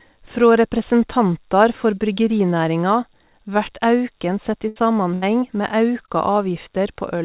Frå representantar for bryggerinæringa vert auken sett i samanheng med auka avgifter på